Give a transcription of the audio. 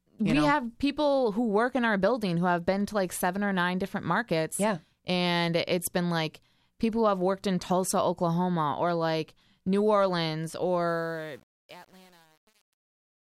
You we know? have people who work in our building who have been to like seven or nine different markets. Yeah. And it's been like people who have worked in Tulsa, Oklahoma, or like New Orleans or Atlanta. They, I mean, there are some